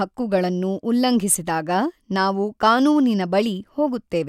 ಹಕ್ಕುಗಳನ್ನು ಉಲ್ಲಂಘಿಸಿದಾಗ ನಾವು ಕಾನೂನಿನ ಬಳಿ ಹೋಗುತ್ತೇವೆ.